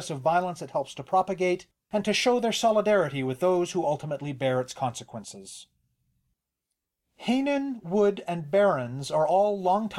violence it helps to propagate, and to show their solidarity with those who ultimately bear its consequences. Hainan, Wood, and Behrens are all longtime